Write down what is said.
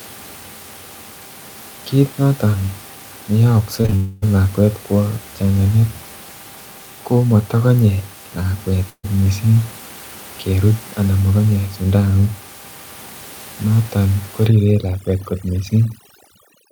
kit noton yeolse lakwet kwo chanchanet komoyomonye lakwet kot missing kerut anan mokoye sindanut noton koriren lakwet kot missing